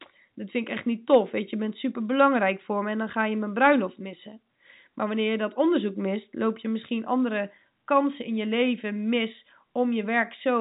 dat vind ik echt niet tof. Weet je, je bent super belangrijk voor me en dan ga je mijn bruiloft missen. Maar wanneer je dat onderzoek mist, loop je misschien andere kansen in je leven mis om je werk zo